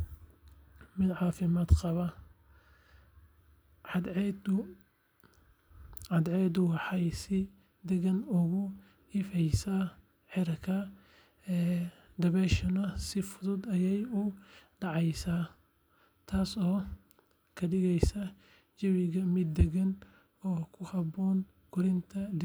mid caafimaad qabta. Cadceeddu waxay si deggan uga ifaysaa cirka, dabayshuna si fudud ayey u dhacaysaa, taasoo ka dhigaysa jawiga mid daggan oo ku habboon koritaanka